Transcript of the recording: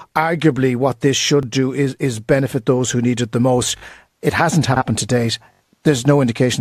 Arguably, what this should do is, is benefit those who need it the most. It hasn't happened to date. There's no indication